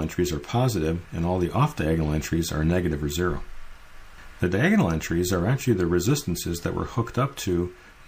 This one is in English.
entries are positive and all the off-diagonal entries are negative or 0. The diagonal entries are actually the resistances that were hooked up to